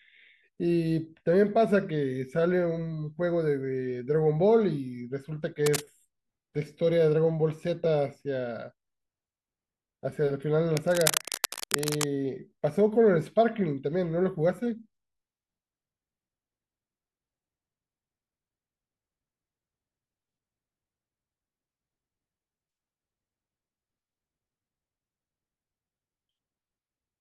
Y también pasa que sale un juego de, de Dragon Ball y resulta que es de historia de Dragon Ball Z hacia hacia el final de la saga. Eh, pasó con el Sparkling también, ¿no lo jugaste?